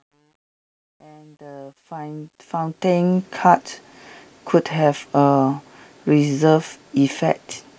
money and the find funding cut could have A reserve effect